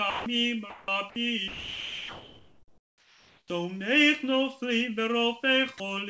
ברחמים רבים. שונאיך נופלים ורופא